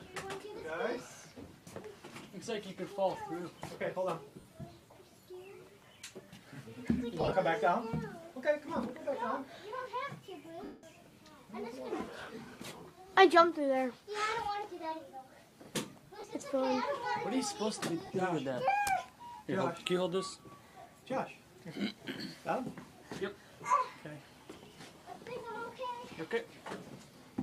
Guys? Looks like you could fall through. Okay, hold on. You want to come back down? Okay, come on, come back down. You don't have to, I'm just going to... I jumped through there. Yeah, I don't want to do that anymore. It's fun. What are you supposed to do with that? Here, hold, can you hold this? Josh. Adam, Yep. Okay. Okay.